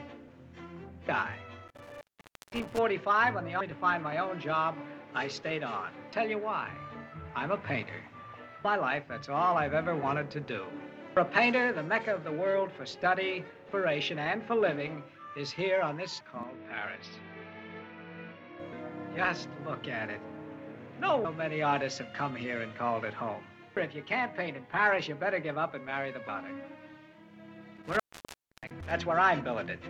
Die. 1945, when they asked me to find my own job, I stayed on. Tell you why. I'm a painter. My life, that's all I've ever wanted to do. For a painter, the mecca of the world for study, inspiration, and for living is here on this called Paris. Just look at it. No so many artists have come here and called it home. If you can't paint in Paris, you better give up and marry the butter. That's where I'm billeted.